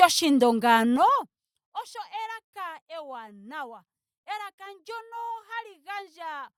oshindonga ano olyo elaka ewanawa. Elaka ndyono hali gandja